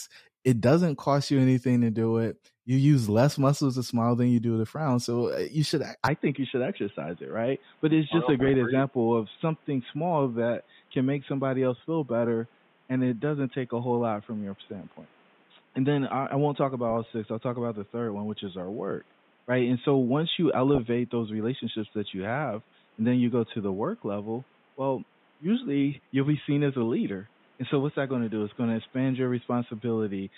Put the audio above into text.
It doesn't cost you anything to do it. You use less muscles to smile than you do to frown. So uh, you should, I think you should exercise it, right? But it's just a great agree. example of something small that can make somebody else feel better. And it doesn't take a whole lot from your standpoint. And then I, I won't talk about all six. I'll talk about the third one, which is our work right? And so once you elevate those relationships that you have, and then you go to the work level, well, usually you'll be seen as a leader. And so what's that going to do? It's going to expand your responsibility.